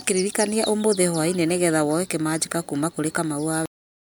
kĩririkania ũmũthĩ hwaĩ-inĩ nĩgetha woye kĩmanjĩka kuma kurĩ kamau waweru